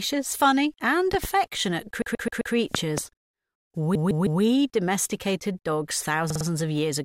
funny, and affectionate creatures. We domesticated dogs thousands of years